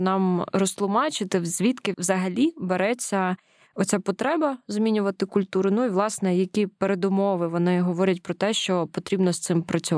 нам розтлумачити, звідки взагалі береться оця потреба змінювати культуру. Ну і власне, які передумови вони говорять про те, що потрібно з цим працювати.